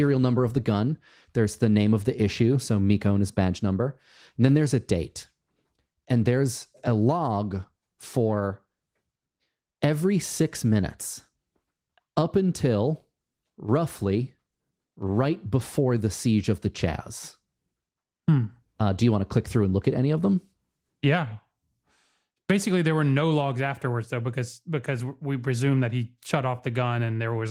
serial number of the gun. There's the name of the issue, so Miko and his badge number. And then there's a date and there's a log for every six minutes up until roughly right before the siege of the Chaz. Hmm. Uh, do you want to click through and look at any of them? Yeah. Basically, there were no logs afterwards, though, because because we presume that he shut off the gun and there wasn't